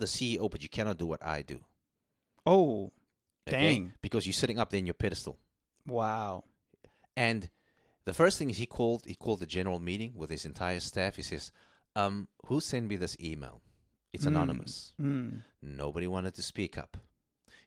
the CEO, but you cannot do what I do." Oh, okay? dang! Because you're sitting up there in your pedestal. Wow. And the first thing is he called he called the general meeting with his entire staff. He says, um, "Who sent me this email? It's mm. anonymous. Mm. Nobody wanted to speak up."